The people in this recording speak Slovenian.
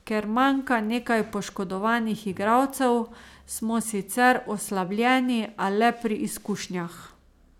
Ker manjka nekaj poškodovanih igralcev, smo sicer oslabljeni, a le pri izkušnjah.